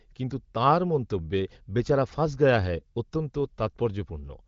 কিন্তু তাঁর মন্তব্যে "বেচারা ফাঁস গয়া হ্যায়" অত্যন্ত তাৎপর্যপূর্ণ